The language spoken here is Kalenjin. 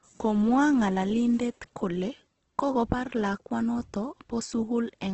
Komwa ng'alalindet kole kokobar lakwanoto bo sugul eng